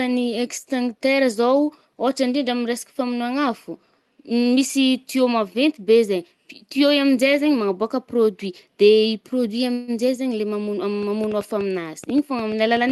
fiasan’ny extincteur zaoo, ôhatra ndrindra amy resaky famonoàgna afo. Misy tuyau maventy be zay, tuyau i aminje zaigny, manaboàka produit. De i produit i aminje zaigny le mamono mogno-mamogno afo aminazy. I fô amin’ny alalan’igny zay